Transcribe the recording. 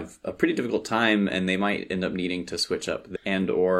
have a pretty difficult time, and they might end up needing to switch up and or.